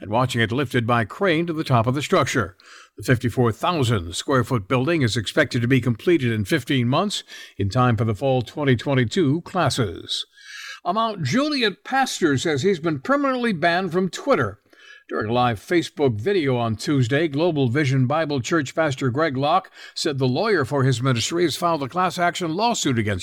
and watching it lifted by crane to the top of the structure. The 54,000 square foot building is expected to be completed in 15 months, in time for the fall 2022 classes. Mount Juliet Pastor says he's been permanently banned from Twitter. During a live Facebook video on Tuesday, Global Vision Bible Church pastor Greg Locke said the lawyer for his ministry has filed a class action lawsuit against